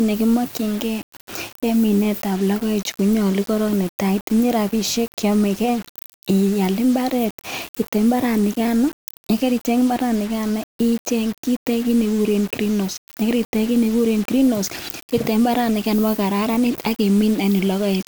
nekimokyingei en minet ab logoek chu konyolu koron netai itinye rapisiek cheyomegei iyal mbaret, item mbaranikan ak itech Greenhouse akitem mbaranikan kokararanit akimin